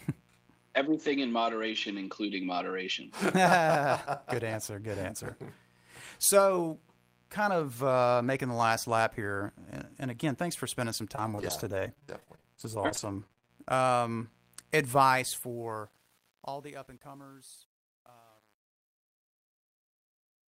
everything in moderation, including moderation. good answer. Good answer. So, kind of uh, making the last lap here. And, again, thanks for spending some time with yeah, us today. Definitely. This is awesome. Um, advice for all the up and comers. Um, just, I'm going to open the floor